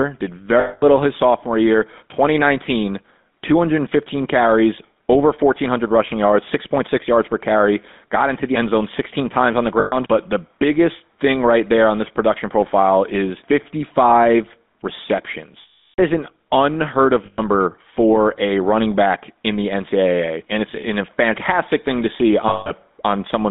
did very little his sophomore year. 2019, 215 carries, over 1,400 rushing yards, 6.6 yards per carry, got into the end zone 16 times on the ground. But the biggest thing right there on this production profile is 55 receptions. is an unheard of number for a running back in the NCAA. And it's a fantastic thing to see on a on someone's